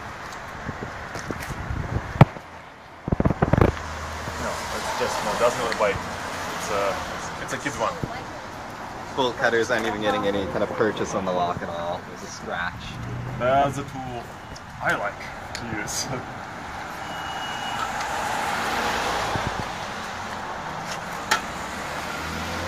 No, it's just no, does not look bite. It's a, uh, it's a kid's one bolt cutters aren't even getting any kind of purchase on the lock at all. It was a scratch. That's a tool I like to use.